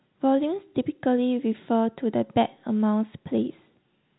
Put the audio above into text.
volumes typically refer to the bet amounts place